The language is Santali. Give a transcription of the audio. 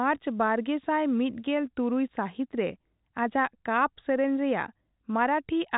ᱢᱟᱨᱪ ᱵᱟᱨᱜᱮᱥᱟᱭ ᱢᱤᱛᱜᱮᱞ ᱛᱩᱨᱩᱭ ᱥᱟᱹᱦᱤᱛ ᱨᱮ ᱟᱡᱟᱜ ᱠᱟᱯ ᱥᱮᱨᱮᱧ ᱨᱮᱭᱟᱜ ᱢᱟᱨᱟᱴᱷᱤ